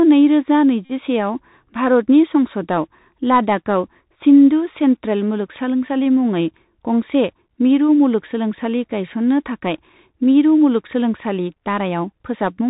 नैरोजा नैजिसेआव, भारतनि संसदआ लाद्दाखआव सिन्धु सेन्ट्रेल मुलुगसोलोंसालि मुङै गंसे मिरु मुलुगसोलोंसालि गायसननो थाखाय मिरु मुलुगसोलोंसालि दारायाव फोसाबमुं